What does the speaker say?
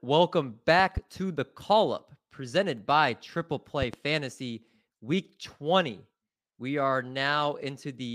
Welcome back to the call up presented by Triple Play Fantasy Week 20. We are now into the